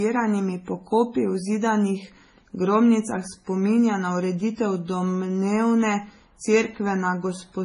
pokopi v zidanih grobnicah spominja na ureditev domnevne cerkve na